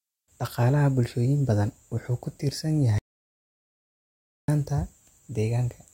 Dhaqaalaha bulshooyin badan wuxuu ku tiirsan yahay dheellitirnaanta deegaanka.